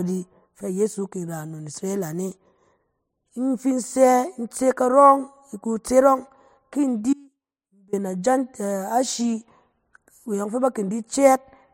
fɛ ayeso ra nnon isrila ne. In fi in sɛ in tse karɔ yɔng, kutseet ɔng, ki in di mben ajan-ta ashi yɔng fɛ ba kin di cɛɛt